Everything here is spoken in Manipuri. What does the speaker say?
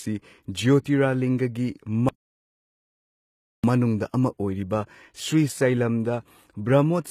ꯑꯁꯤ ꯖ꯭ꯌꯣꯇꯤꯔꯂꯤꯡꯒꯒꯤ ꯃꯐꯝ ꯃꯅꯨꯡꯗ ꯑꯃ ꯑꯣꯏꯔꯤꯕ ꯁ꯭ꯔꯤꯁꯥꯏꯂꯝꯗ